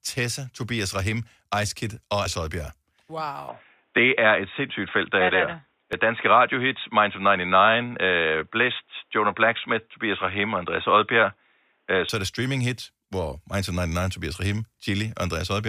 Tessa, Tobias Rahim, Ice Kid og Andreas Oddbjerg. Wow. Det er et sindssygt felt, der ja, er der. Øh, danske radiohits, Minds of 99, øh, Blest, Jonah Blacksmith, Tobias Rahim og Andreas Oddbjerg. Øh, så er der streaming hit, hvor Minds of 99, Tobias Rahim, Chili og Andreas Oddbjerg